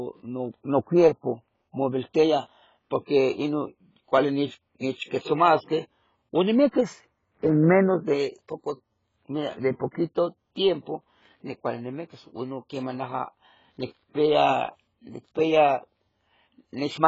nocuierpo, mobiltia poque ino cuali nech nechquitzomasqueh ua nimiquis en menos de poco mira de poquito tiempo neh cuali niqmiquis ua ino quiemah naha nicpia, nicpia, nechmahtia.